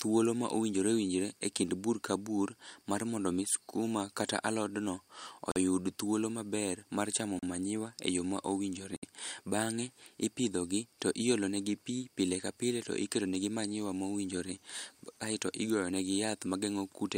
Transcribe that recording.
thuolo ma owinjore owinjore e kind bur ka bur, mar mondo omi skuma kata alodno oyud thuolo maber mar chamo manyiwa e yo ma owinjore. Bang'e, ipidhogi to iolonegi pi pile ka pile to iketo negi manyiwa mowinjore, aeto igo negi yath mageng'o kute